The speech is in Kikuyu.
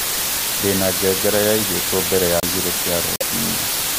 Ndĩna ngengerekĩaigĩtwo mbele ya igĩrĩ cia rũcinĩ